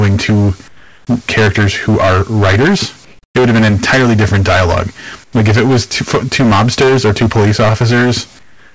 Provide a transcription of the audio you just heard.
two characters who are writers, it would have been entirely different dialogue. Like if it was two, two mobsters or two police officers,